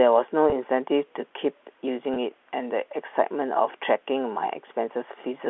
there was no incentive to keep using IT and the excitement of tracking my expenses fizzled